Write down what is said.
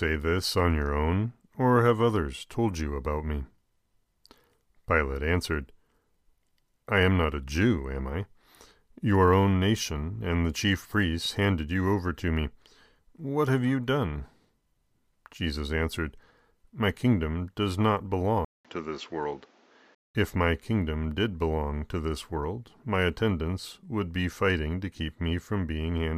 say this on your own, or have others told you about me? Pilate answered, I am not a Jew, am I? Your own nation and the chief priests handed you over to me. What have you done? Jesus answered, My kingdom does not belong to this world. If my kingdom did belong to this world, my attendants would be fighting to keep me from being handed